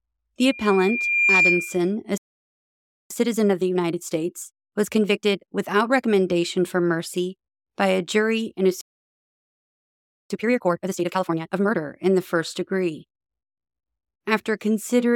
The appellant, Adamson, a citizen of the United States, was convicted without recommendation for mercy by a jury in a superior court of the state of California of murder in the first degree. After considering